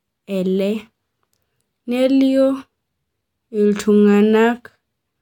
ele , nelio iltunganak